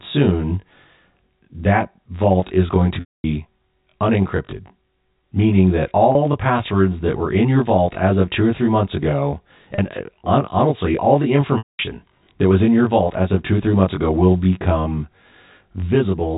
soon, that vault is going to be unencrypted, meaning that all the passwords that were in your vault as of two or three months ago, and uh, honestly, all the information that was in your vault as of two or three months ago will become visible